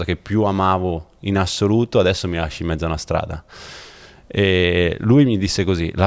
che più amavo in assoluto, adesso mi lasci in mezzo a una strada. E lui mi disse così, la